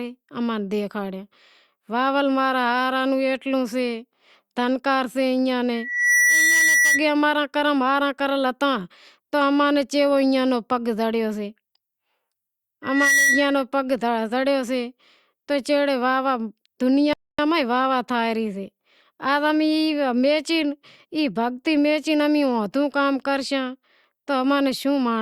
اماں نی دکاھاڑیا دھنکار سے ایئاں نی اماں را کرم ایوا کرل ہتا تو اماں نیں ایئاں جیوو پگ زڑیو سے اماں نی ایئاں نو پگ دھریو سے تو چیڑے دنیا میں بھی وا وا تھائے ری سے۔ بھگتی میچی اماں او کام کرشاں توں اماں نیں شوں مانڑاں